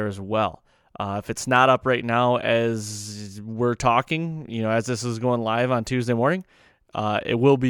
as well. Uh, if it's not up right now as we're talking, you know, as this is going live on Tuesday morning, uh, it will be